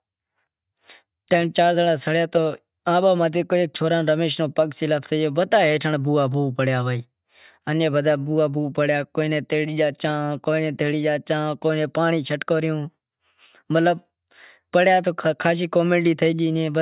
گیا بدہا آنباں ماتھے ترن چار زنڑا سنڑیا تو متھے سورے رمیش رو پگ سلپ تھئی گیو تو بدہا ئی ہیٹھا بوئا بوہ پڑیا ہوئیں۔ ایئں کوئی نے تیڑی گیاں چاں تو کوئی نیں تیڑی گیا چاں تو کوئی نیں پانڑی چھٹکاریو مطلب پڑیا تو خاشی کامیڈی تھے گئی